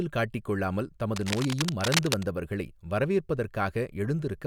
காட்டிக் கொள்ளாமல் தமது நோயையும் மறந்து வந்தவர்களை வரவேற்பதற்காக எழுந்திருக்க